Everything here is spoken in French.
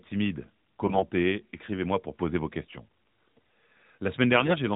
timides. Commentez, écrivez-moi pour poser vos questions. La semaine dernière, j'ai